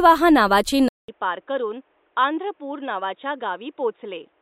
नावाची नदी पार करून आंध्रपुर नावाच्या गावी पोचले.